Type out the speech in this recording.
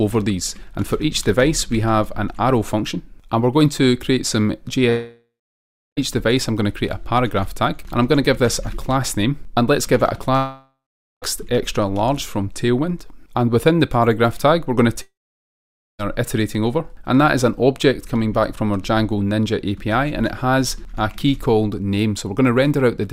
over these. And for each device, we have an arrow function and we're going to create some JSX each device, I'm going to create a paragraph tag and I'm going to give this a class name and let's give it a class text extra large from Tailwind. And within the paragraph tag, we're going to take are iterating over. And that is an object coming back from our Django Ninja API and it has a key called name. So we're going to render out the